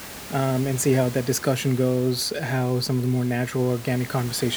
um, and see how that discussion goes how some of the more natural organic conversation